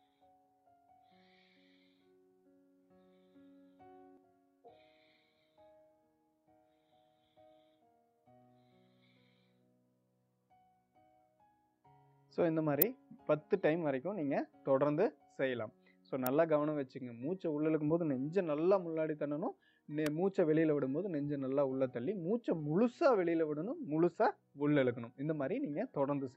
so இந்த மாதிரி பத்து டைம் வரைக்கும் நீங்கள் தொடர்ந்து செய்யலாம் ஸோ நல்லா கவனம் வச்சுங்க மூச்சை உள்ளே இழுக்கும்போது நெஞ்சை நல்லா முன்னாடி தண்ணணும் நெ மூச்சை வெளியில் விடும்போது நெஞ்சை நல்லா உள்ளே தள்ளி மூச்சை முழுசாக வெளியில் விடணும் முழுசாக உள்ள இழுக்கணும் இந்த மாதிரி நீங்கள் தொடர்ந்து